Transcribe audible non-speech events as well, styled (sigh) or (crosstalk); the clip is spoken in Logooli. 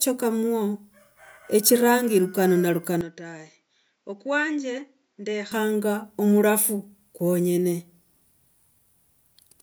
khuchoka mwo, (noise) ochirangi lukano na lukano tawe, okwanje ndekhanga omulafu kwonyene,